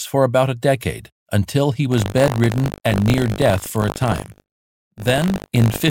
for about a decade until he was bedridden and near death for a time. Then, in